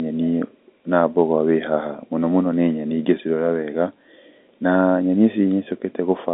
nyeni na mboga wĩ haha. Mũno mũno nĩ nyeni ingĩcirora wega, na nyeni ici niciũkĩte gũbangũo